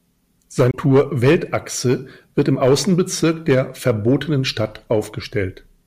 Seine Skulptur „Weltachse“ wird im Außenbezirk der „Verbotenen Stadt“ aufgestellt.